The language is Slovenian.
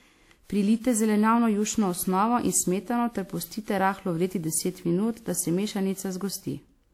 Prilijte zelenjavno jušno osnovo in smetano ter pustite rahlo vreti deset minut, da se mešanica zgosti.